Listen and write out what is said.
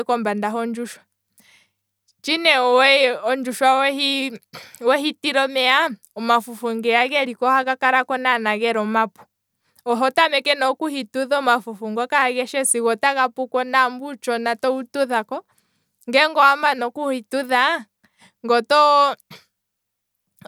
kombanda hondjushwa ho, shaa ne ondjushwa wehi tile omeya, omafufu ngeya ohaga kalako ne gomapu oho tameke ne okutudha omafufu ageshe naambu uutshona towu tudhako, ngwee